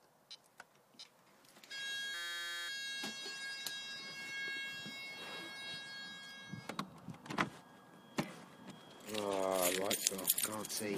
Oh, lights off, can't see.